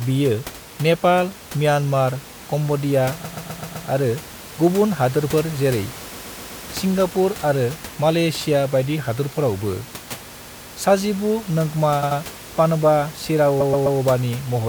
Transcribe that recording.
बेयो Nepal, Myanmar, Cambodia आरो गुबुन हादोरफोर जेरै सिंगापुर आरो मलेशिया बायदि हादोरफोरावबो साजिबू नोंगमा पनबा चीराओबानि